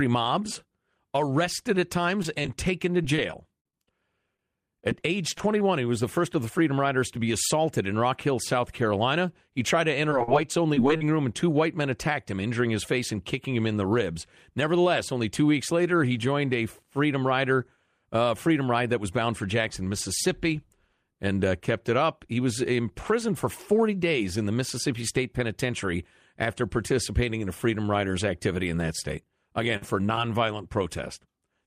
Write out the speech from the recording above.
mobs, arrested at times, and taken to jail. At age 21, he was the first of the Freedom Riders to be assaulted in Rock Hill, South Carolina. He tried to enter a whites only waiting room, and two white men attacked him, injuring his face and kicking him in the ribs. Nevertheless, only two weeks later, he joined a Freedom Rider uh, Freedom Ride that was bound for Jackson, Mississippi, and uh, kept it up. He was imprisoned for 40 days in the Mississippi State Penitentiary after participating in a Freedom Riders activity in that state. Again, for nonviolent protest.